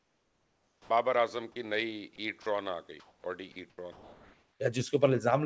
बाबर आजम की नई e tron आ गई ऑडी ई ट्रॉन आ गई या जिसके ऊपर इल्जाम